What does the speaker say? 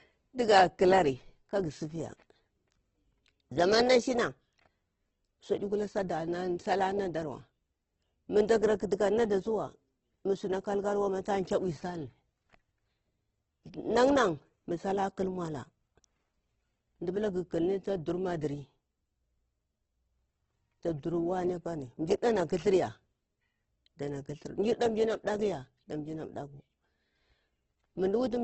tuga khalari ka gha sifiya, zaman na shina su'aɗu kala sal anadawa muda khadi ka nalada tsuwa mah sunatu adu ƙaɓatu ɓara dawa da chaɓwu salni nang nan mah sa a khal maula gha khalni tsa dar maɗiri ta durwane apani to myirɗa ana ƙathar ya mjirɗa mjina ɗakuya da mjina ɗaku mu mjina